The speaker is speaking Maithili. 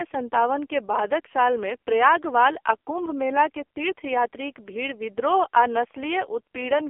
सत्तावन के बादक सालमे प्रयागवाल आ कुम्भ मेला के तीर्थयात्रीक भीड़ विद्रोह आ नस्लीय उत्पीड़नकेँ